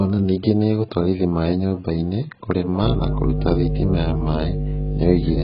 na ningĩ nĩ ĩgũtwarithia maaĩ nyũmba-inĩ, kũrĩma na kũruta thitima ya maaĩ". Nĩyoigire.